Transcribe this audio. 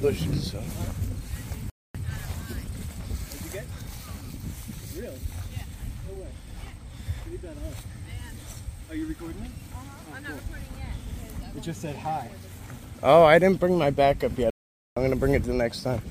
bushes, so. Yeah. No way. Are you recording it? It just said hi. Oh, I didn't bring my backup yet. I'm going to bring it the next time.